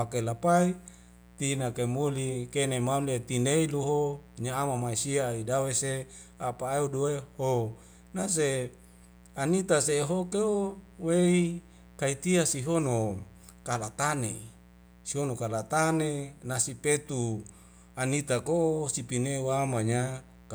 wakela pai tina kaimuli kene mau ne tineu lu ho nye awa maisia aidawese apa ae wuduwoe ho nase anita se ho ko wei kaitia sihono ho kalatane sihono kalatane nasi petu anita ko sipine wa'amanya